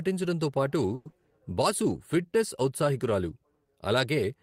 నటించడంతో పాటు, బాసు ఫిట్నెస్ ఔత్సాహికురాలు, అలగే